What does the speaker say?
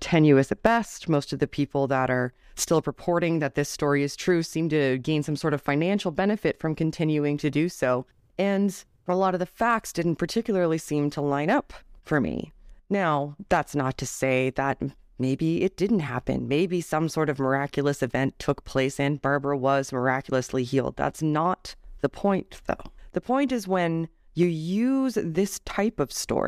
tenuous at best. Most of the people that are still purporting that this story is true seem to gain some sort of financial benefit from continuing to do so. And a lot of the facts didn't particularly seem to line up for me. Now, that's not to say that maybe it didn't happen. Maybe some sort of miraculous event took place and Barbara was miraculously healed. That's not the point, though. The point is when you use this type of story